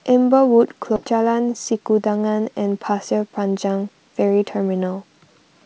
Amberwood Close Jalan Sikudangan and Pasir Panjang Ferry Terminal